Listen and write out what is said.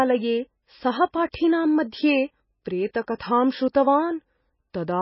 सहपाठिनां मध्ये प्रेतकथां श्रुतवान्, तदा